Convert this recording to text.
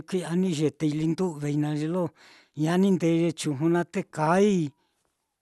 kui'ya ni yetei lindu'vei naá, ye lo ñanindēē ye chuju naá te kaai.